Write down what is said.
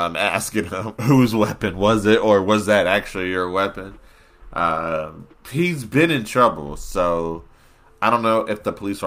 Um, asking him whose weapon was it, or was that actually your weapon? Uh, he's been in trouble, so I don't know if the police